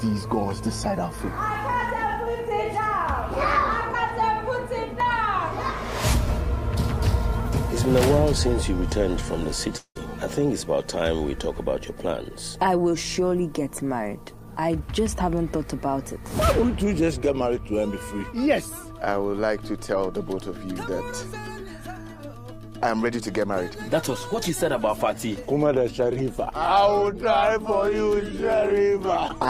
these gods decide our fate. I can't put it down! I can't put it down! It's been a while since you returned from the city. I think it's about time we talk about your plans. I will surely get married. I just haven't thought about it. Why don't you just get married to and be free? Yes! I would like to tell the both of you that I am ready to get married. That was what you said about Fati. Kumada Sharifa. I will die for you, Sharifa. I